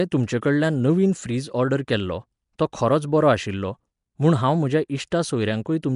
तुमचेकडल्यान नवीन fridge order केल्लो, तो खरोच बरो आशिल्लो, म्हूण हांव म्हज्या इश्टा सोयऱ्यांकूय